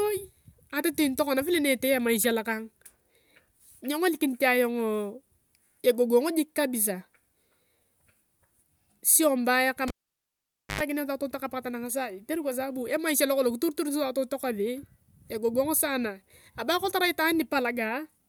ata tani tokona vile ni ete ayong emaisha lokang, nyengolikini ayong egogong kabisa. Sio mbaya kama kiyansakia sua totokang paka tanang sai. Kotere kwa sababu emaisha lokolong kitoritor sua totkosi egogong saana, anibo kerai kolong tarai itaan nipalanga,